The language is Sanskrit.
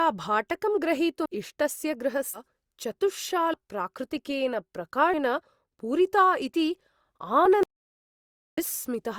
भाटकं ग्रहीतुं इष्टस्य गृहस्य चतुश्शाला प्राकृतिकेन प्रकाशेन पूरिता इति आनन्देन विस्मितः